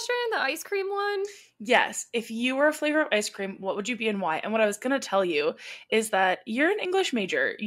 The ice cream one? Yes. If you were a flavor of ice cream, what would you be and why? And what I was going to tell you is that you're an English major.